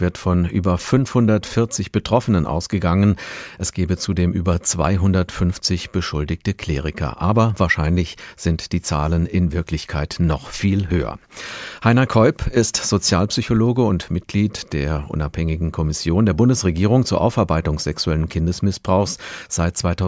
wird von über 540 Betroffenen ausgegangen. Es gebe zudem über 250 beschuldigte Kleriker. Aber wahrscheinlich sind die Zahlen in Wirklichkeit noch viel höher. Heiner Keub ist Sozialpsychologe und Mitglied der unabhängigen Kommission der Bundes Bundesregierung zur Aufarbeitung sexuellen Kindesmissbrauchs seit